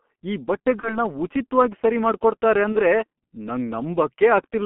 ಈ ಬಟ್ಟೆಗಳ್ನ ಉಚಿತ್ವಾಗ್ ಸರಿ ಮಾಡ್ಕೊಡ್ತಾರೆ ಅಂದ್ರೆ ನಂಗ್ ನಂಬಕ್ಕೇ ಆಗ್ತಿಲ್ಲ!